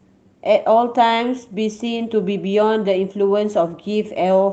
at all times be seen to be beyond the influence of gifts or